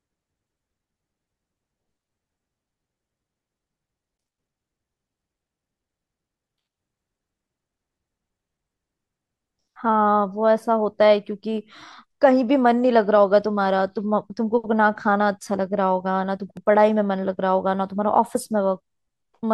हाँ वो ऐसा होता है क्योंकि कहीं भी मन नहीं लग रहा होगा तुम्हारा तुम तुमको ना खाना अच्छा लग रहा होगा ना तुमको पढ़ाई में मन लग रहा होगा ना तुम्हारा ऑफिस में